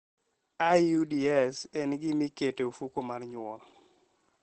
IUDs, En gima iketo e ofuko mar nyuol.